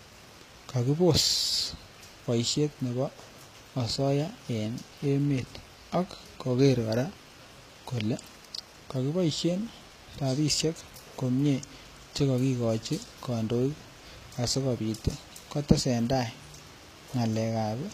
kakibos boisiet nebo osoya en emet ak koger kora kole ko kiboisien rabisiek komie Che kagigochi kandoik asikobit kotesentai ngalek ab